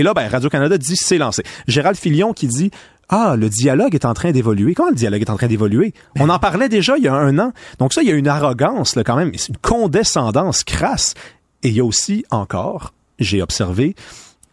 là, ben, Radio-Canada dit c'est lancé. Gérald Filion qui dit ah, le dialogue est en train d'évoluer. Comment le dialogue est en train d'évoluer? Ben. On en parlait déjà il y a un an. Donc ça, il y a une arrogance là, quand même, C'est une condescendance crasse. Et il y a aussi encore, j'ai observé,